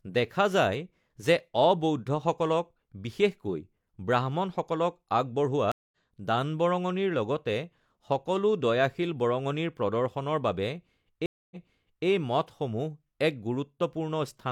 দেখা যায় যে অ-বৌদ্ধসকলক (বিশেষকৈ ব্ৰাহ্মণসকলক) আগবঢ়োৱা দান-বৰঙণিৰ লগতে সকলো দয়াশীল বৰঙণিৰ প্ৰদৰ্শনৰ বাবে এই মঠসমূহ এক গুৰুত্বপূৰ্ণ স্থান